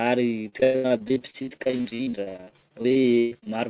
ary toeragna be mpitsidika indrindra hoe maro